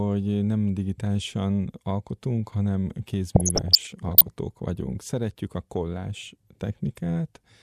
hogy nem digitálisan alkotunk, hanem kézműves alkotók vagyunk. Szeretjük a kollás technikát,